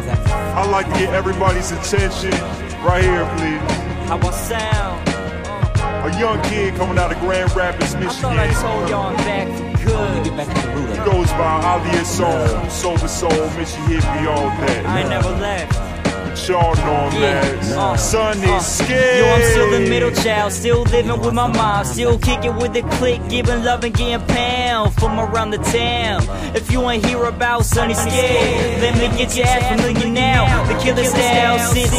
I. like to get everybody's attention right here, please. How I sound. A young kid coming out of Grand Rapids, Michigan. I thought I told y'all I'm back for good. Get back to the root. Goes by song. Soul, Sober Soul, Michigan hit me all day. I ain't never yeah. Uh, Sonny uh, skin. Yo, I'm still the middle child, still living with my mom, still kicking with the click, giving love and getting pound from around the town. If you ain't hear about Sonny Skin, let me get your ass familiar now. The killer style, since